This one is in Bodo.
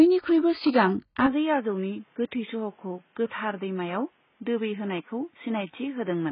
बयनिख्रुयबो सिगां आजै आजौनि गोथै सह'खौ गोथार दैमायाव दोबै होनायखौ सिनायथि होदोंमोन।